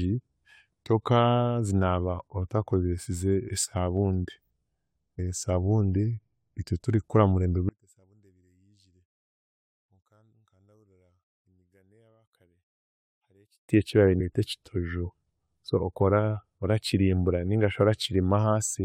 tokaazinaaba otakozeesize esaabundi. Esaabundi itwe turikukura aha murembe gwitu esaabundi ebiire yiijire konka nkandahurira emigane y'abaakare, hariho ekiti ekibaabiire nibeeta ekitojo so okora orakirimbura ningashi orakirima ahansi